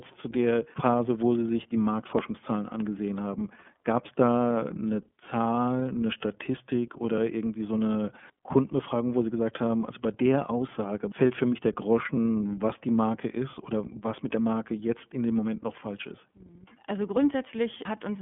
zu der Phase, wo Sie sich die Marktforschungszahlen angesehen haben. Gab es da eine Zahl, eine Statistik oder irgendwie so eine Kundenbefragung, wo Sie gesagt haben, also bei der Aussage fällt für mich der Groschen, was die Marke ist oder was mit der Marke jetzt in dem Moment noch falsch ist? Also grundsätzlich hat uns